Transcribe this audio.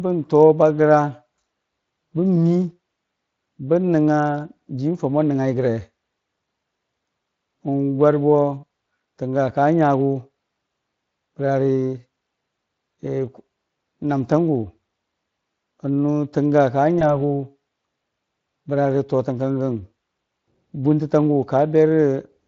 bən too bagra bən mii bən nəngnga jiimən farə mo n'nəngngai gəre. N'gwar bo, tənga ka nyagʊ bərarə nəmtangʊ. N'nʊ, tənga ka nyagʊ bərarə totang kangəng, buritətangʊ kaberərə